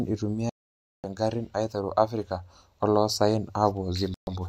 itumiyae ngarin aiteru Afrika olosayen apuo Zimbabwe.